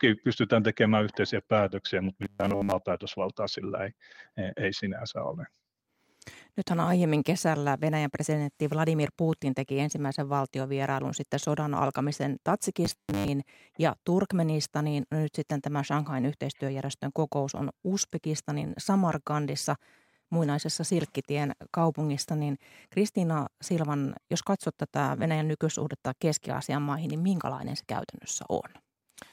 pystytään tekemään yhteisiä päätöksiä, mutta mitään omaa päätösvaltaa sillä ei, ei sinänsä ole. Nythän aiemmin kesällä Venäjän presidentti Vladimir Putin teki ensimmäisen valtiovierailun sitten sodan alkamisen Tatsikistaniin ja Turkmenistaniin. Nyt sitten tämä Shanghain yhteistyöjärjestön kokous on Uzbekistanin Samarkandissa – muinaisessa Silkkitien kaupungista, niin Kristiina Silvan, jos katsot tätä Venäjän nykysuhdetta Keski-Aasian maihin, niin minkälainen se käytännössä on?